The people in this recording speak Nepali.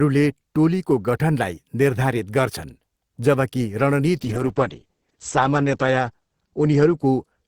टोलीको गठनलाई निर्धारित गर्छन्, जबकि रणनीतिहरू पनि सामान्यतया उनीहरूको